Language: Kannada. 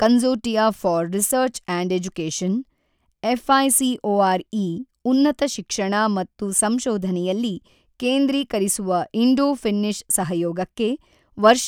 consortia for research and education, F I C O R E ಉನ್ನತ ಶಿಕ್ಷಣ ಮತ್ತು ಸಂಶೋಧನೆಯಲ್ಲಿ ಕೇಂದ್ರೀಕರಿಸುವ ಇಂಡೋ ಫಿನ್ನಿಷ್ ಸಹಯೋಗಕ್ಕೆ